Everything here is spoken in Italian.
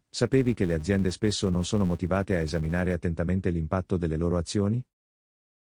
sapevi che le aziende spesso non sono motivate a esaminare attentamente l'impatto delle loro azioni?